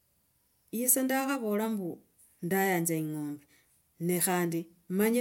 ise ndakhavola mbu ndayanza ing’ombe ne khandi manyre